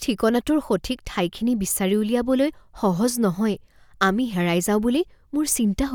ঠিকনাটোৰ সঠিক ঠাইখিনি বিচাৰি উলিয়াবলৈ সহজ নহয়। আমি হেৰাই যাওঁ বুলি মোৰ চিন্তা